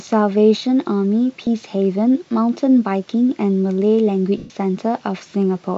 Salvation Army Peacehaven Mountain Biking and Malay Language Centre of Singapore